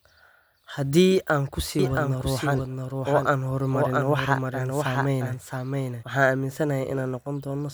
Haddii aan ku sii wadno ruuxaan, oo aan horumarino waxa aan sameyneyno, waxaan aaminsanahay inaan noqon doono